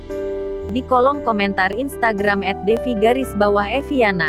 Di kolom komentar Instagram at Devi garis bawah Eviana,